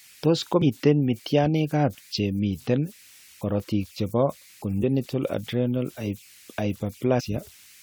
Tos' ko miten mityaaniikap che miten korotiik che po congenital adrenal hyperplasia?